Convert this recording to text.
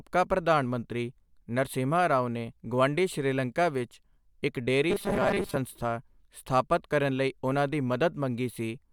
ਸਾਬਕਾ ਪ੍ਰਧਾਨ ਮੰਤਰੀ ਨਰਸਿਮਹਾ ਰਾਓ ਨੇ ਗੁਆਂਢੀ ਸ੍ਰੀਲੰਕਾ ਵਿੱਚ ਇੱਕ ਡੇਅਰੀ ਸਹਿਕਾਰੀ ਸੰਸਥਾ ਸਥਾਪਤ ਕਰਨ ਲਈ ਉਨ੍ਹਾਂ ਦੀ ਮਦਦ ਮੰਗੀ ਸੀ